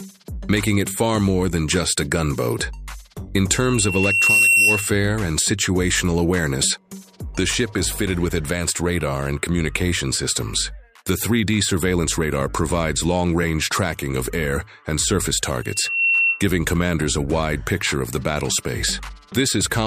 making it far more than just a gunboat. In terms of electronic warfare and situational awareness, the ship is fitted with advanced radar and communication systems. The 3D surveillance radar provides long-range tracking of air and surface targets, giving commanders a wide picture of the battle space. This is